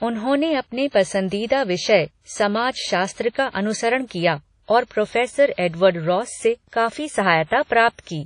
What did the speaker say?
उन्होंने अपने पसंदीदा विषय, समाजशास्त्र का अनुसरण किया और प्रोफेसर एडवर्ड रॉस से काफी सहायता प्राप्त की।